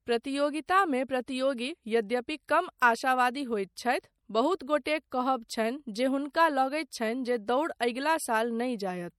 प्रतियोगितामे प्रतियोगी, यद्यपि, कम आशावादी होयत छथि, बहुत गोटेक कहब छनि जे हुनका लगैत छनि जे दौड़ अगिला साल नहि जायत।